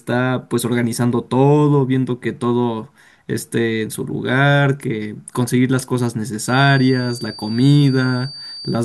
está, pues, organizando todo, viendo que todo esté en su lugar, que conseguir las cosas necesarias, la comida, las